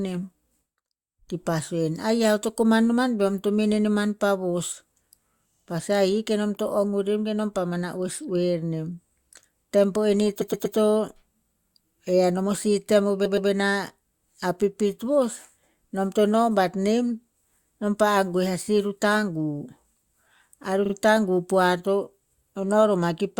nem. Kipa sue aiya eo to koman noman ba eom to mene noman pa vos pa sue, ahik enom to ong vurem enom pa oes oer nom. Tem po eni to he anom a sih tem ovena a pipit vos, nom to no bat nem nam pa angue a sih ruta gu. A ruta gu puar to- to no roma kipa